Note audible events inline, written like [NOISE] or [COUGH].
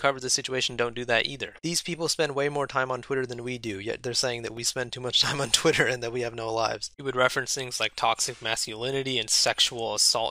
cover the situation don't do that either. These people spend way more time on Twitter than we do, yet they're saying saying that we spend too much [LAUGHS] time on Twitter and that we have no lives. He would reference things like toxic masculinity and sexual assault